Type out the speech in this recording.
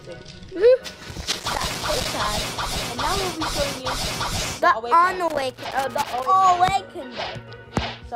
That's so sad. And now we'll be the unawakened, uh, the oh, oh, awakened. So